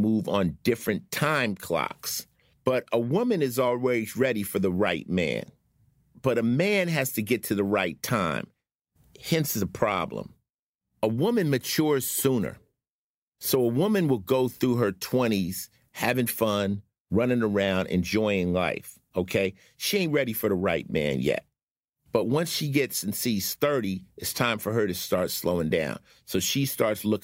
move on different time clocks. But a woman is always ready for the right man. But a man has to get to the right time. Hence the problem. A woman matures sooner. So a woman will go through her 20s having fun, running around, enjoying life. Okay. She ain't ready for the right man yet. But once she gets and sees 30, it's time for her to start slowing down. So she starts looking